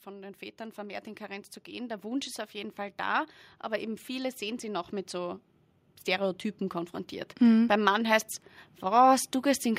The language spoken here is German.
von den Vätern vermehrt in Karenz zu gehen, der Wunsch ist auf jeden Fall da, aber eben viele sehen sie noch mit so Stereotypen konfrontiert. Mhm. Beim Mann heißt es, was, du gehst in